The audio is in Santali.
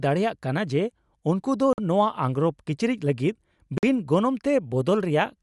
ᱫᱟᱲᱮᱭᱟᱜ ᱠᱟᱱᱟ ᱡᱮ ᱩᱱᱠᱩ ᱫᱚ ᱱᱚᱶᱟ ᱟᱝᱨᱚᱯᱼᱠᱤᱪᱨᱤᱡ ᱞᱟᱹᱜᱤᱫ ᱵᱤᱱ ᱜᱚᱱᱚᱝᱛᱮ ᱵᱚᱫᱚᱞ ᱨᱮᱭᱟᱜ